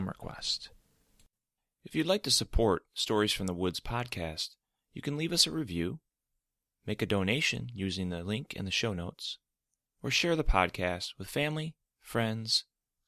Quest. If you'd like to support Stories from the Woods podcast, you can leave us a review, make a donation using the link in the show notes, or share the podcast with family, friends,